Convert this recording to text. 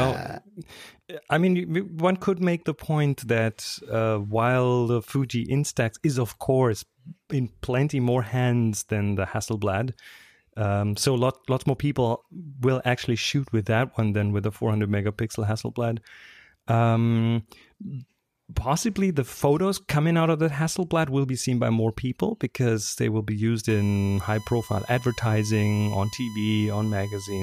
Well, uh, I mean, one could make the point that uh, while the Fuji Instax is, of course, in plenty more hands than the Hasselblad, um, so lot lots more people will actually shoot with that one than with the 400 megapixel Hasselblad. Um, possibly the photos coming out of the Hasselblad will be seen by more people because they will be used in high profile advertising on TV, on magazines,